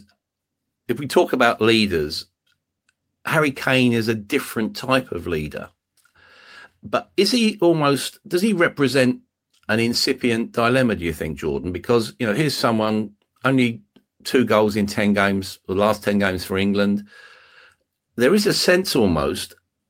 if we talk about leaders, Harry Kane is a different type of leader. But is he almost, does he represent an incipient dilemma, do you think, Jordan? Because, you know, here's someone only two goals in 10 games, the last 10 games for England. There is a sense almost